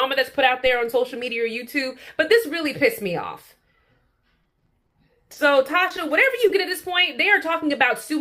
that's put out there on social media or YouTube, but this really pissed me off. So, Tasha, whatever you get at this point, they are talking about suing the